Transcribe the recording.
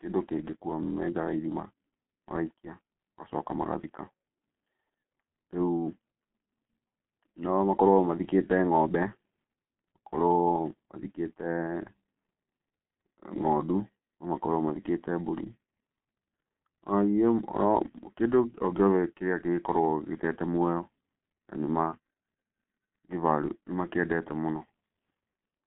kĩndũ kĩngĩkua, menjaga irima magaikia, magacoka magathika. Rĩu nomakorwo mathikĩte ng'ombe, okorwo mathikĩe ng'ondu, nomakorwo mathikĩte mbũri. Kĩndũ o gĩothe kĩrĩa kĩngĩkorwo gĩtete muoyo nanĩmagĩ value nĩmakĩendete mũno.